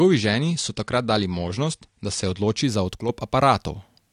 Njegovi ženi so takrat dali možnost, da se odloči za odklop aparatov.